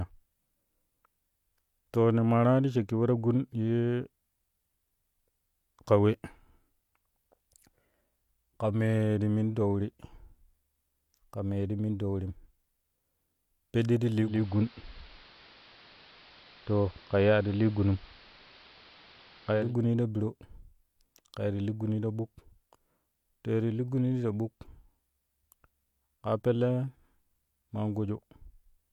to ne maaran ti shakki we-ta-gun yee ka we ka mee ti min doo wiri ka mee ti min doo wirim peɗɗi t lii gun to ka yee ti li gunum ye ti li gunii ta biro ka ye ti li gunii ta ɓuk to ye ti li gunii ta ɓuk kaa pellee ma angojo